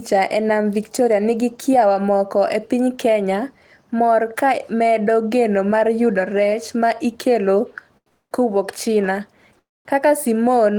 picha e nam Victoria nigi kiawa Moko e piny Kenya mor ka medo geno mar yudo rech ma ikelo kowuok China, kaka Simon